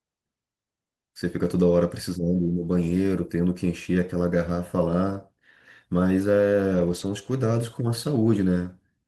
Você fica toda hora precisando ir no banheiro, tendo que encher aquela garrafa lá. Mas é, são os cuidados com a saúde, né?